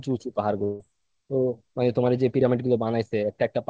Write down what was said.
উঁচু উঁচু পাহাড় তো মানে তোমার এই যে পিরামিড গুলো বানাইছে একটা একটা